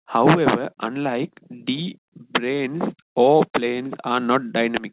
However, unlike D-branes, O-planes are not dynamical.